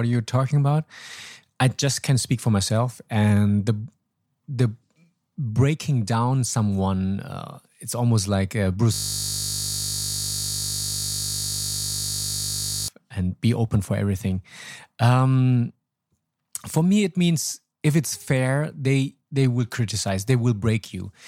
you're talking about i just can speak for myself and the the breaking down someone uh, it's almost like uh, Bruce and be open for everything. Um, for me, it means if it's fair, they they will criticize, they will break you,